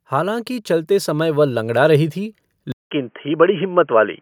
हालाँकि चलते समय वह लँगड़ा रही थी, लेकिन थी बड़ी हिम्मत वाली।